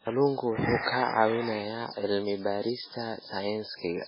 Kalluunku wuxuu ka caawiyaa cilmi-baarista sayniska.